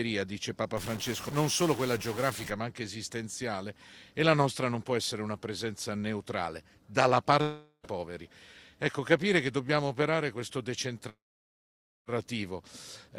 dice Papa Francesco, non solo quella geografica ma anche esistenziale e la nostra non può essere una presenza neutrale, dalla parte poveri. Ecco, capire che dobbiamo operare questo decentramento narrativo,